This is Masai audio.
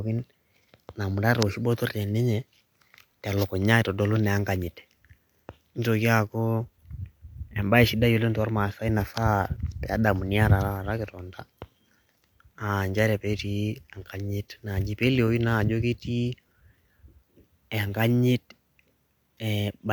pokin namurata oshi botor teninye te lukunya aitodolu naa enkanyit. Nitoki aaku embaye sidai oleng' tormaasai naifaa peedamuni ena taata ketonita aa njere peetii enkanyit naaji peelioyu naa ajo ketii enkanyit ee